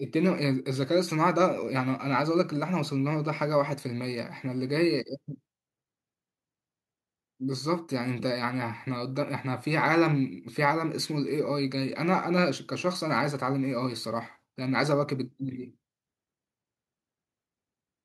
الدنيا الذكاء الاصطناعي ده يعني انا عايز اقول لك اللي احنا وصلنا له ده حاجة واحد في المية احنا اللي جاي بالظبط يعني انت يعني احنا قدام احنا في عالم في عالم اسمه الاي اي جاي انا انا ش- كشخص انا عايز اتعلم اي اي الصراحة لان عايز اواكب الدنيا دي